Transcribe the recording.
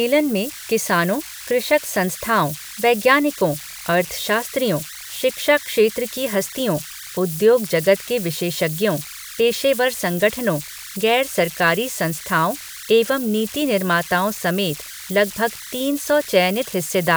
में किसानों, कृषक संस्थाओं, वैज्ञानिकों, अर्थशास्त्रियों, शिक्षा क्षेत्र की हस्तियों, उद्योग जगत के विशेषज्ञों, पेशेवर संगठनों, गैर सरकारी संस्थाओं एवं नीति निर्माताओं समेत लगभग तीन सौ चयनित हिस्सेदारों